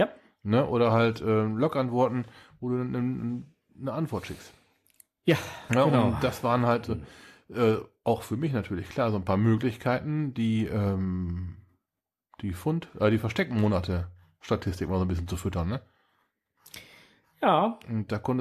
Ja, Ne? Oder halt äh, Lockantworten, wo du eine, eine Antwort schickst. Ja, ja ne? genau. Und das waren halt äh, auch für mich natürlich klar so ein paar Möglichkeiten, die ähm, die Fund, äh, die versteckten Monate Statistik mal so ein bisschen zu füttern, ne? Ja. Und da konntest